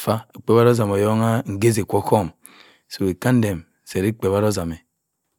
otam.